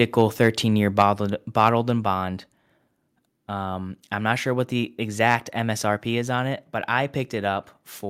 Dickel 13 year bottled, bottled and bond. Um, I'm not sure what the exact MSRP is on it, but I picked it up